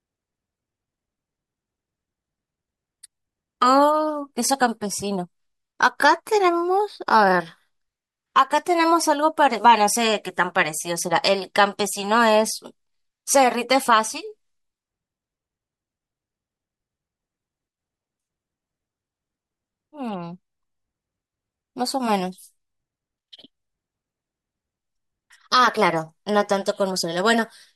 Oh, queso campesino. Acá tenemos, a ver, acá tenemos algo parecido, bueno, no sé qué tan parecido será. El campesino es, se derrite fácil, Mm, más o menos. Ah, claro, no tanto con mozzarella. Bueno,